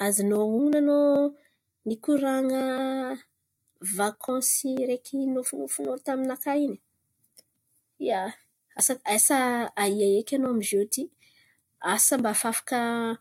Azonao onon̈o anao nikoran̈a vakansy araiky nofinofinao taminakà in̈y? Ia, asa sa aia eky anao amy ziôty? Asa mba fa afaka